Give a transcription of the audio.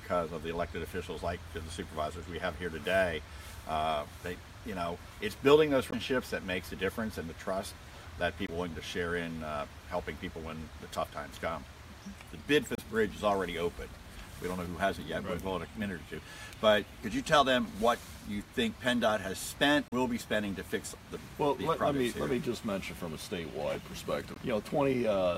because of the elected officials like the supervisors we have here today. Uh, they, you know, it's building those relationships that makes the difference and the trust that people willing to share in uh, helping people when the tough times come. The bid for bridge is already open. We don't know who has it yet, right. but we'll in a minute or two. But could you tell them what you think PennDOT has spent will be spending to fix the Well, let, let, me, here? let me just mention from a statewide perspective. You know, 2019,